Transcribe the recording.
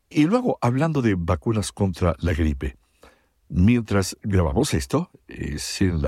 Y luego, hablando de vacunas contra la gripe, mientras grabamos esto, es en la